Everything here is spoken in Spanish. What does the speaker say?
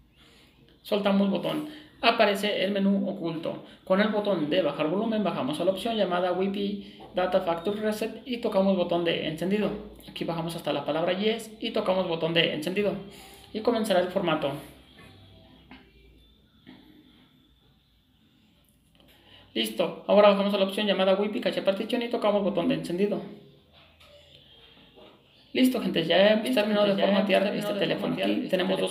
Soltamos botón aparece el menú oculto. Con el botón de bajar volumen bajamos a la opción llamada WIPI Data Factory Reset y tocamos botón de encendido. Aquí bajamos hasta la palabra Yes y tocamos botón de encendido. Y comenzará el formato. Listo, ahora bajamos a la opción llamada WIPI Cache Partition y tocamos botón de encendido. Listo, gente, ya hemos terminado de formatear este teléfono. Aquí tenemos dos